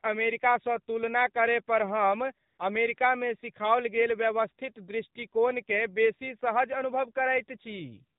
अमेरिकासँ तुलना करय पर हम अमेरिकामे सिखाओल गेल व्यवस्थित दृष्टिकोणकेँ बेसी सहज अनुभव करैत छी।